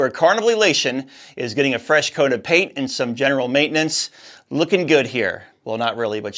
where Carnival Elation is getting a fresh coat of paint and some general maintenance. Looking good here. Well, not really, but